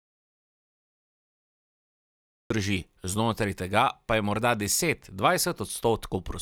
drži, znotraj tega pa je morda deset, dvajset odstotkov